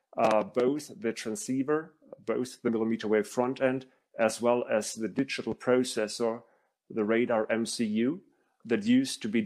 uh, both the transceiver, both the millimeter wave front end, as well as the digital processor, the radar MCU, that used to be